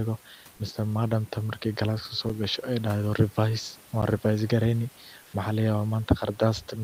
mase madamta marka gilaska ee so gasho ee dahdo wan revise gareyni laga yawa manta qardasti